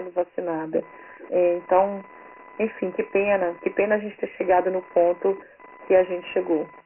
vacinada. É, então, enfim, que pena, que pena a gente ter chegado no ponto que a gente chegou.